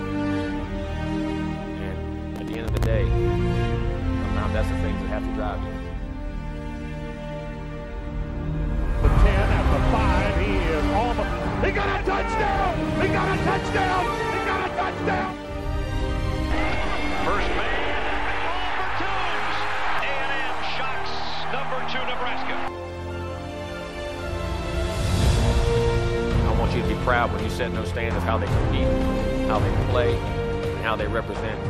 day, sometimes that's the things that have to drive you. The 10 at the 5, he is all the... He got a touchdown! He got a touchdown! He got a touchdown! First man, all for A&M shocks number 2 Nebraska. I want you to be proud when you set no those of how they compete, how they play, how they represent